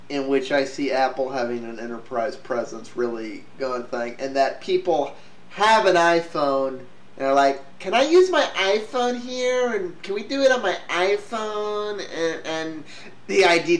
in which I see Apple having an enterprise presence really going thing, and that people have an iPhone and are like, "Can I use my iPhone here? And can we do it on my iPhone?" And, and the IT